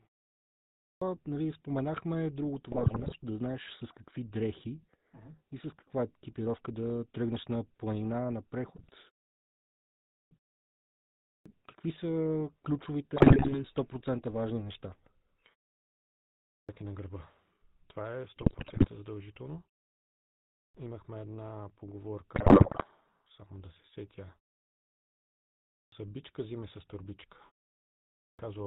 това, нали, споменахме другото важно нещо, да знаеш с какви дрехи uh-huh. и с каква екипировка да тръгнеш на планина, на преход. В какви са ключовите 100% важни неща? яки на гърба. Това е 100% задължително. имахме една поговорка, само да се сетя. събичка, зиме с турбичка. казвала